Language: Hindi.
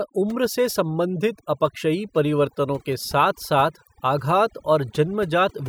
उम्र से संबंधित अपक्षयी परिवर्तनों के साथ साथ आघात और जन्मजात